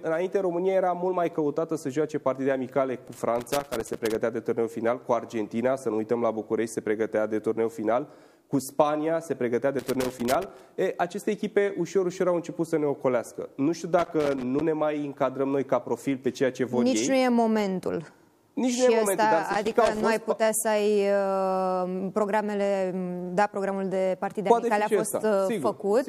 înainte România era mult mai căutată să joace partide amicale cu Franța, care se pregătea de turneu final, cu Argentina, să nu uităm la București, se pregătea de turneu final, cu Spania, se pregătea de turneu final. E, aceste echipe ușor, ușor au început să ne ocolească. Nu știu dacă nu ne mai încadrăm noi ca profil pe ceea ce vor Nici ei. Nici nu e momentul. Nici și nu e momentul, asta, dar adică fost... nu ai putea să ai uh, programele, da, programul de partide Poate amicale a fost uh, Sigur, făcut.